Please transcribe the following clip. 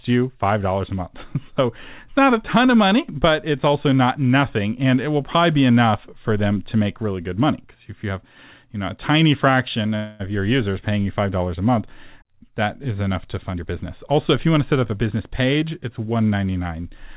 you $5 a month. so it's not a ton of money, but it's also not nothing. And it will probably be enough for them to make really good money. Because if you have, you know, a tiny fraction of your users paying you $5 a month, that is enough to fund your business. Also, if you want to set up a business page, it's $1.99